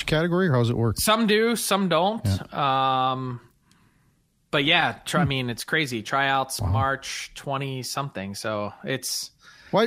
category or how does it work? Some do, some don't. Yeah. Um, but yeah, try, I hmm. mean, it's crazy. Tryouts wow. March 20 something. So it's. Why,